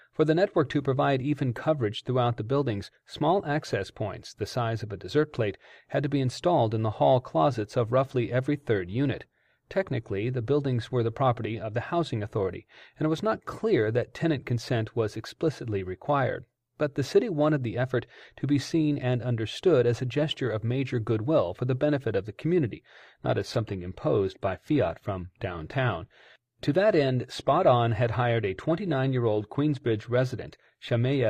For the network to provide even coverage throughout the buildings, small access points, the size of a dessert plate, had to be installed in the hall closets of roughly every third unit. Technically, the buildings were the property of the Housing Authority, and it was not clear that tenant consent was explicitly required. But the city wanted the effort to be seen and understood as a gesture of major goodwill for the benefit of the community, not as something imposed by fiat from downtown. To that end, Spot On had hired a 29 year old Queensbridge resident, Shameya